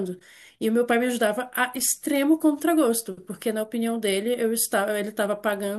E o meu pai me ajudava a extremo contragosto, porque na opinião dele, eu estava, ele estava pagando